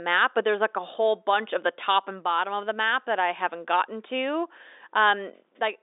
map, but there's like a whole bunch of the top and bottom of the map that I haven't gotten to. Um, like,